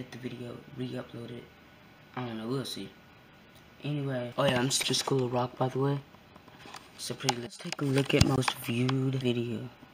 the video, re-upload it. I don't know, we'll see. Anyway, oh yeah, I'm still watching School of Rock, by the way. So pretty, let's take a look at my most viewed video.